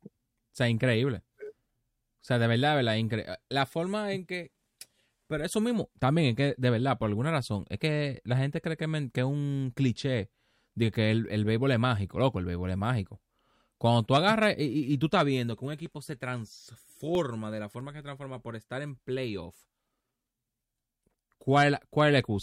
O sea, increíble. O sea, de verdad, de verdad, La forma en que. Pero eso mismo, también es que, de verdad, por alguna razón, es que la gente cree que, que es un cliché de que el, béisbol es mágico, loco, el béisbol es mágico. Cuando tú agarras y, tú estás viendo que un equipo se transforma de la forma que se transforma por estar en playoff, ¿cuál, cuál es la excusa?